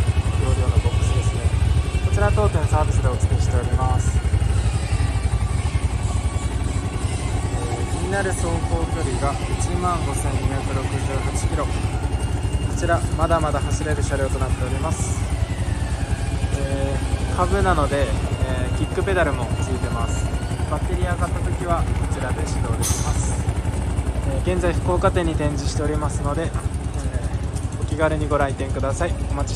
ら当店サービスでお付けしております、えー、気になる走行距離が1万5268 k m こちらまだまだ走れる車両となっております、えー、株なので、えー、キックペダルもついてますバッテリー上がった時はこちらで始動できます、えー、現在福岡店に展示しておりますので、えお気軽にご来店くださいお待ち